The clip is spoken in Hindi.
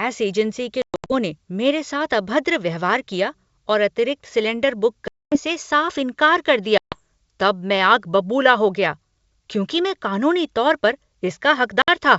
गैस एजेंसी के लोगों ने मेरे साथ अभद्र व्यवहार किया और अतिरिक्त सिलेंडर बुक से साफ़ इनकार कर दिया तब मैं आग बबूला हो गया, क्योंकि मैं कानूनी तौर पर इसका हकदार था!